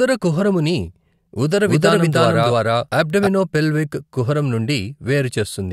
ఉదరకుహరముని ఉదరవితానం ద్వారా అబ్డోమినోపెల్విక్ కుహరం నుండి వేరు చేస్తుంది.